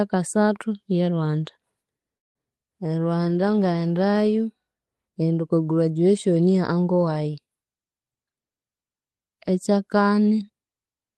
kyakasathu, y'e Rwanda, e Rwanda ngaghendayu, ngaghenda okwa graduation eya uncle wayi, ekyakani,